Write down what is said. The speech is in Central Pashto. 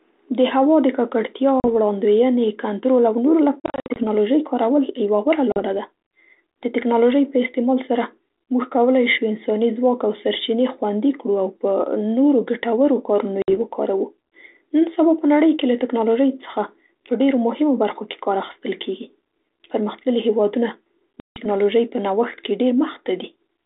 د هوا د ککړتیا، وړاندوېینې، کنترول او نورو لپاره د تکنالوژۍ کارول یوه غوره ده. د تکتالوژۍ په استمال سره موږ کولی شو انساني ځواک او سرچینې خوندي کړو او په نورو ګټورو لارو وکاروو. نن سبا په نړۍ کې له تکنالوژۍ څخه په ډېرو مهم برخو کې کار اخیستل کېږي. پر مختللي هېوادونه تکنالوژۍ په نوښت کې ډېر مخته دي.